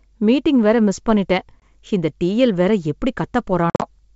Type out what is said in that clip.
Meeting வேற miss பண்ணிட்டேன் இந்த டிஎல் வேற எப்படி கத்த போறானோ?